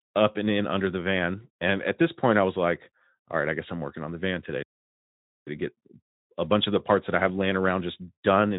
up and in under the van. And at this point, I was like, all right, I guess I'm working on the van today to get a bunch of the parts that I have laying around just done